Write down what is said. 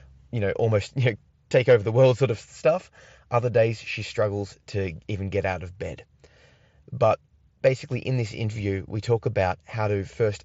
you know, almost you know, take over the world sort of stuff. Other days, she struggles to even get out of bed. But basically, in this interview, we talk about how to first